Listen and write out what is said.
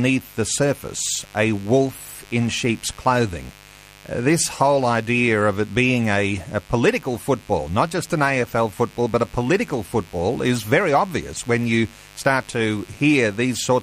beneath the surface a wolf in sheep's clothing this whole idea of it being a, a, political football, not just an AFL football, but a political football, is very obvious when you start to hear these sorts